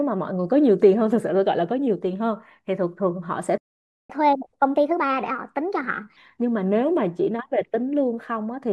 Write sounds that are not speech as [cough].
mà mọi người có nhiều tiền hơn [laughs] thực sự tôi gọi là có nhiều tiền hơn thì thường thường họ sẽ thuê một công ty thứ ba để họ tính cho họ nhưng mà nếu mà chỉ nói về tính lương không á, thì